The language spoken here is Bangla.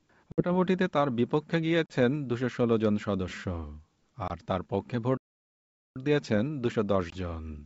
ভোটাভুটিতে তার বিপক্ষে গিয়েছেন দুশো ষোলো জন সদস্য আর তার পক্ষে ভোট দিয়েছেন দুশো জন